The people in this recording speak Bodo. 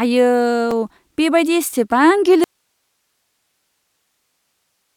आयौ, बेबायदि इसिबां गिलिर